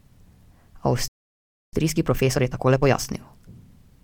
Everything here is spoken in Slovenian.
Avstrijski profesor je takole pojasnil.